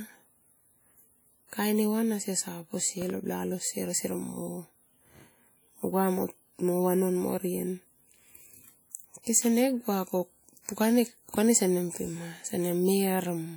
kain neva ana sesa posie lo blalo sier mo gua mo vanon morien. Kesene gua pukani sene pi ma sene mer